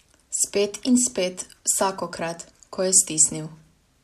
Spet in spet, vsakokrat, ko je stisnil.